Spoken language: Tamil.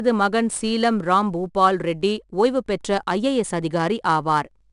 மகன் சீலம் ராம் பூபால் ரெட்டி ஓய்வு பெற்ற ஐ. ஏ. எஸ். அதிகாரி ஆவார்.